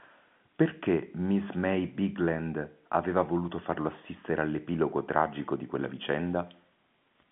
Perché miss May Bigland aveva voluto farlo assistere all'epilogo tragico di quella vicenda?